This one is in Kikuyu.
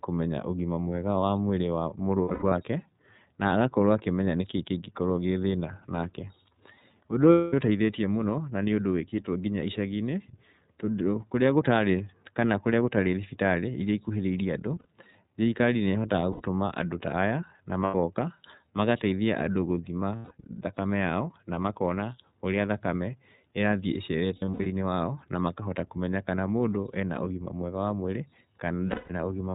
kũmenya ũgima mwega wa mwĩrĩ wa mũrwaru wake na agakorwo akĩmenya nĩkĩ kĩngĩkorwo gĩ thĩna nake . Ũndũ nĩũteithĩtie mũno na nĩ ũndúũwĩkĩtwo nginya icagi-inĩ tondũ kũrĩa gũtarĩ kana kũrĩa gũtarĩ thibitarĩ iria ikuhĩrĩirie andũ thirikari nĩ ĩhotaga gũtũma andũ ta aya na magoka magateithia andũ gũthima thakame yao na makona ũrĩa thakame ĩrathĩe ĩcerete mũĩrĩ-inĩ wao na makahota kũmenya kana mũndũ ena ũgima mwega wa mũirĩ kana ndarĩ na ũgima